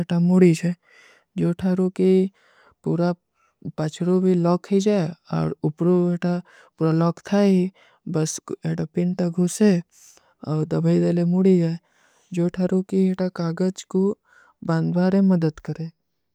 ଇତା ମୁଡୀ ଜାଏ।